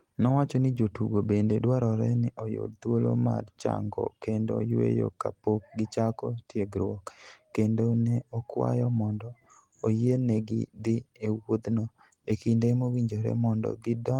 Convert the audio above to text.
Nowacho ni jotugo bende dwarore ni oyud thuolo mar chango kendo yueyo ka pok gichako tiegruok kendo ne okwayo mondo oyienegi dhi e wuodhno e kinde mowinjore mondo